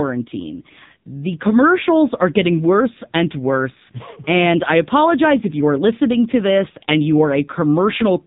quarantine. The commercials are getting worse and worse. and I apologize if you are listening to this and you are a commercial